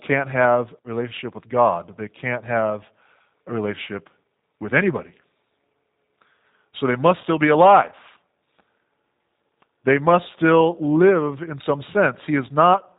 can't have a relationship with God. They can't have a relationship with anybody. So they must still be alive. They must still live in some sense. He is not